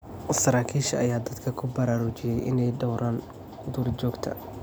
Saraakiisha ayaa dadka ku baraarujiyay in ay dhowraan duurjoogta.